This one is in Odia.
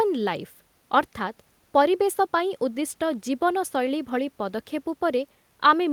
ଲାଇଫ୍', ଅର୍ଥାତ୍‌ 'ପରିବେଶ ପାଇଁ ଉଦ୍ଦିଷ୍ଟ ଜୀବନଶୈଳୀ' ଭଳି ପଦକ୍ଷେପ ଉପରେ ଆମେ